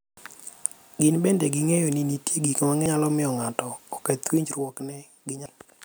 Gin bende ging'eyo ni nitie gik mang'eny manyalo miyo ng'ato oketh winjruokne gi